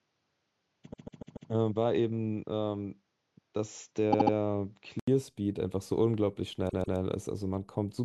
äh, war eben, ähm, dass der Clear Speed einfach so unglaublich schnell ist. Also man kommt